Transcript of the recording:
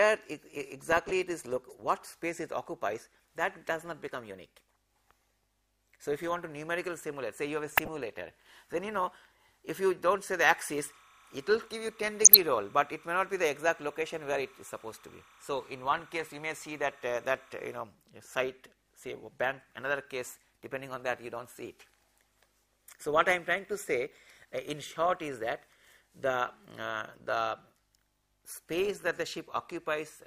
it, exactly it is look what space it occupies that does not become unique. So, if you want to numerical simulate, say you have a simulator, then you know if you do not say the axis, it will give you 10 degree roll, but it may not be the exact location where it is supposed to be. So, in one case you may see that uh, that uh, you know site say bank another case depending on that you do not see it. So, what I am trying to say uh, in short is that the uh, the space that the ship occupies